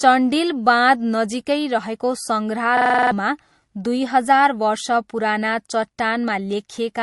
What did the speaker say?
चन्डिल बाँध नजिकै रहेको सङ्ग्रहालयमा दुई हजार वर्ष पुराना चट्टानमा लेखिएका